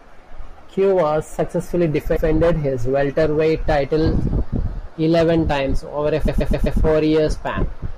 Cuevas successfully defended his welterweight title eleven times over a four-year span.